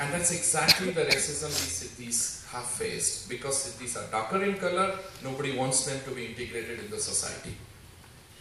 And that's exactly the racism these Siddis have faced. Because Siddis are darker in color, nobody wants them to be integrated in the society.